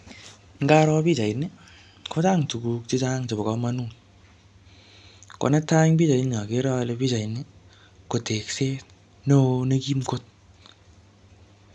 Ngaro pichait ni, kochang tuguk chechang chebo komonut. Ko netai eng pichait ni agere ale pichait ni ko tegset neoo nekim kot,